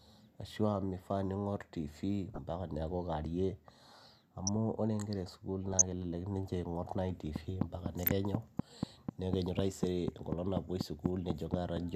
ashua meifaa neing'or tv mpaka neeku kaarie amu ore inkera e school naa kelelek ninche eng'or naaji tv mpaka nekenyu nekenyu taisere ekenyu epuoi school nejo kaata njio